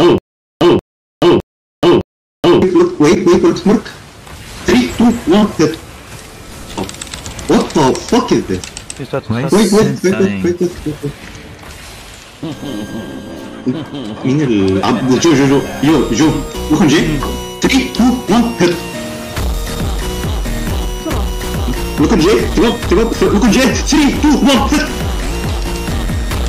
look, wait, wait, look, smirk. 3, 2, 1, dead. What the fuck is this? Is that wait, wait, wait, wait, wait, wait, wait, wait. مين ال... عبد جو جو جو جو جو وكم جي 3 2 1 هيد وكم جي تباب تباب وكم جي 3 2 1